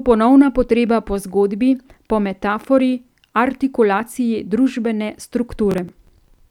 ponovna potreba po zgodbi, po metafori, artikulaciji družbene strukture?